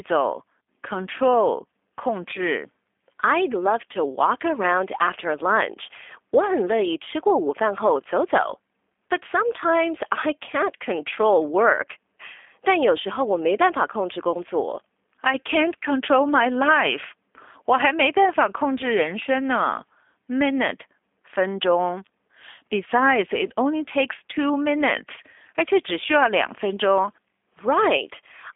走。Control 控制。I'd love to walk around after lunch. 我很乐意吃过午饭后走走。But sometimes I can't control work. 但有时候我没办法控制工作。I can't control my life. 我还没办法控制人生呢。Minute 分钟。Besides, it only takes two minutes. Right.